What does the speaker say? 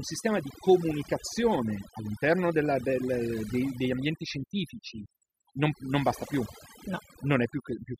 sistema di comunicazione all'interno della, del, dei, degli ambienti scientifici, non, non basta più. No. Non è più che, più